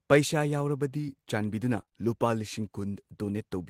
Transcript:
ꯄꯩꯁꯥ ꯌꯥꯎꯔꯕꯗꯤ ꯆꯥꯟꯕꯤꯗꯨꯅ ꯂꯨꯄꯥ ꯂꯤꯁꯤꯡ ꯀꯨꯟ ꯗꯣꯅꯦꯠ ꯇꯧꯕꯤꯌꯨ꯫